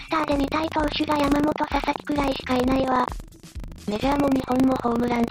スターで見たい投手が山本佐々木くらいしかいないわ。メジャーも日本もホームラン